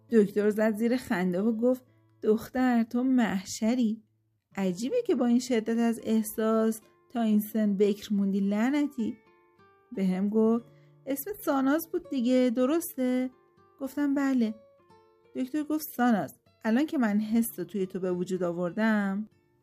دکتر زد زیر خنده و گفت دختر تو محشری عجیبه که با این شدت از احساس تا این سن بکر موندی لعنتی به هم گفت اسم ساناز بود دیگه درسته؟ گفتم بله دکتر گفت ساناز الان که من حس و توی تو به وجود آوردم